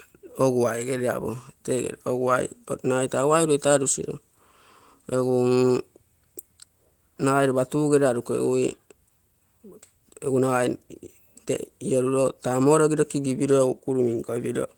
oguaigere apo, nagai taa oguai ureita arutoipogiguo, egu mm nagai lopa tugere arukegui egu nagai oruso tua moo logiro egu kigipiro